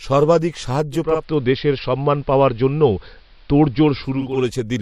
সর্বাধিক সাহায্যপ্রাপ্ত দেশের সম্মান পাওয়ার জন্যও, তোড়জোড় শুরু করেছে